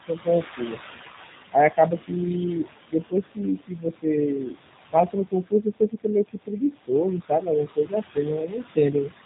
um concurso. Aí acaba que depois que, que você passa no concurso, você fica meio que preguiçoso, sabe? Alguma coisa assim, eu não, não entendo.